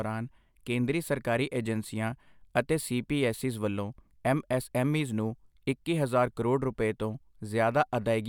ਦੌਰਾਨ ਕੇਂਦਰੀ ਸਰਕਾਰੀ ਏਜੰਸੀਆਂ ਅਤੇ ਸੀ ਪੀ ਐੱਸ ਈਜ਼ ਵੱਲੋਂ ਐੱਮ ਐੱਸ ਐੱਮ ਈਜ਼ ਨੂੰ ਇੱਕੀ ਹਜ਼ਾਰ ਕਰੋੜ ਰੁਪਏ ਤੋਂ ਜਿ਼ਆਦਾ ਅਦਾਇਗੀਆਂ